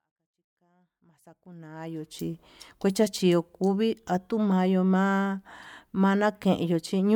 vakaxuka vaxakunayo chí kuchachio kuvii atumayuu ma'a malekeñuu chi ñuu